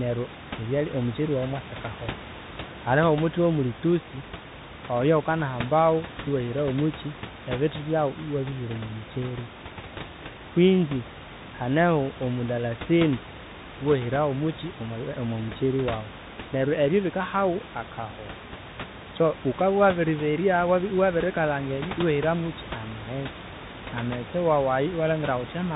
neryo ebyala omucheri waghu imwasa akahoho. Haneho omuthi owa mulitusi, oyo ghukahambawo iwa hirawo muchi ebithi byawo iwabihira omwa mucheri kwinzi haneho omudalasini iwahirawo oumuchi omwa mucheri waghu neryo. So ghukabya wabiririberya wabirikalangaebyo iwahira mwokyi, amaghetse. Amaghetse wawu ayo iwalangira ghuthi